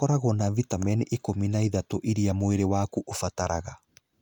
Gũkoragwo na vitamini ikũmi na ithatũ iria mwĩrĩ waku ũbataraga.